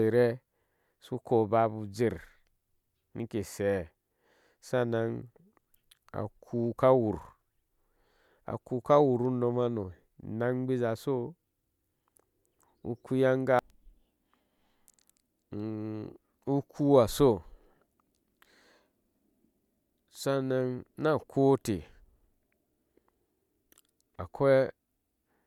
ire so koba bu jera nike shee sananan akuú ka wur akuu ka wur unom ma ŋo inghbizi a sho ukuyanga u kuu asho sannan, na kuu atech a koi